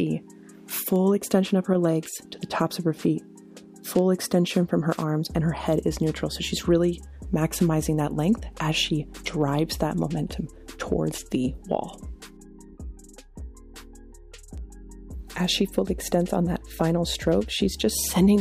see full extension of her legs to the tops of her feet full extension from her arms, and her head is neutral. So she's really maximizing that length as she drives that momentum towards the wall. As she fully extends on that final stroke, she's just sending